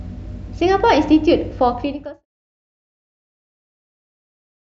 Singapore Institute for Clinical Sciences View Road and Portsdown Avenue